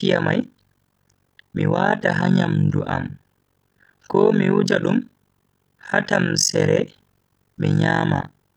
piya mai mi wata ha nyamdu am ko mi wuja dum ha tamseere mi nyama.